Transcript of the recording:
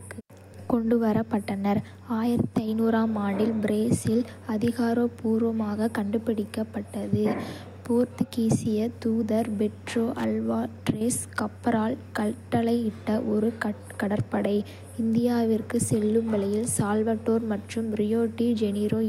கொண்டு வரப்பட்டனர். ஆம் ஆண்டில் பிரேசில் அதிகாரப்பூர்வமாக கண்டுபிடிக்கப்பட்டது, போர்த்துகீசிய தூதர் பெட்ரோ அல்வாரெஸ் கப்ரால் கட்டளையிட்ட ஒரு கடற்படை, இந்தியாவிற்குச் செல்லும் வழியில், சால்வடார் மற்றும் ரியோ டி ஜெனிரோ